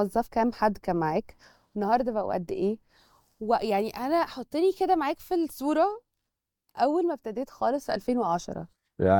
موظف كام حد كان معاك النهارده بقوا قد ايه ويعني انا حطني كده معاك في الصوره اول ما ابتديت خالص في 2010